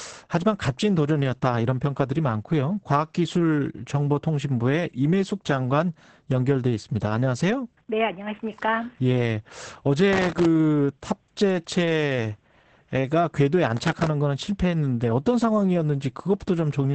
하지만 값진 도전이었다 이런 평가들이 많고요. 과학기술정보통신부의 임혜숙 장관 연결돼 있습니다. 안녕하세요. 네, 안녕하십니까. 예, 어제 그 탑재체 가 궤도에 안착하는 거는 실패했는데 어떤 상황이었는지 그것부터 좀 정리를